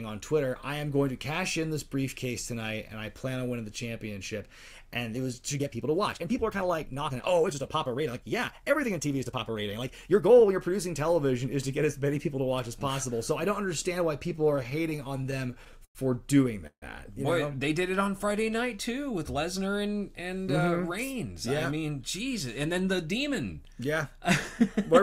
on Twitter, I am going to cash in this briefcase tonight and I plan on winning the championship. And it was to get people to watch. And people are kind of like knocking it, oh, it's just a pop a rating. Like, yeah, everything in TV is to pop a rating. Like, your goal when you're producing television is to get as many people to watch as possible. So I don't understand why people are hating on them for doing that. You they did it on Friday night too with Lesnar and, and uh, mm-hmm. uh, Reigns. Yeah. I mean, Jesus. And then the demon. Yeah. well,